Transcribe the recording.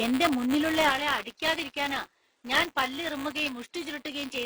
എന്‍റെ മുന്നിലുള്ളയാളെ അടിക്കാതിരിക്കാനാ ഞാൻ പല്ല് ഇറുമ്മുകേം മുഷ്ടി ചുരുട്ടുകേം ചെയ്തെ.